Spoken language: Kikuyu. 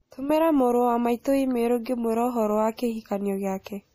Tũmĩra mũrũ wa maitũ i-mīrū ngĩmwĩra ũhoro wa kĩhikanio gĩake